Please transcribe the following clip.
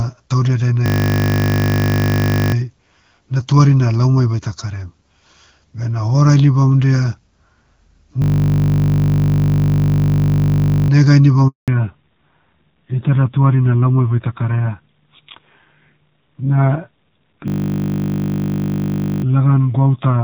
taudia dainai, ina tuari na laumai baita karaiam. Bena hora ini bamodia, nega ini bamodia, iteda tuari na laumai baita karaia. Na, lagan gwauta emaim, na taim lalnai na hora lalnai na, naura dikamu,